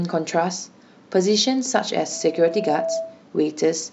contrast positions such as security guards waiters